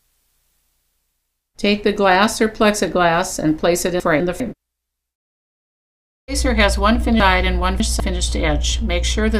Take the glass or plexiglass and place it in the frame. Glazer has one finished side and one finished edge. Make sure that